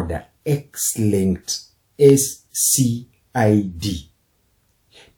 koda X-linked SCID,